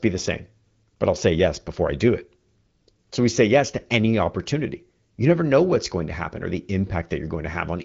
be the same. But I'll say yes before I do it. So we say yes to any opportunity. You never know what's going to happen or the impact that you're going to have on